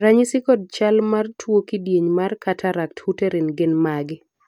ranyisi kod chal mar tuo kidieny mar Cataract Hutterite gin mage?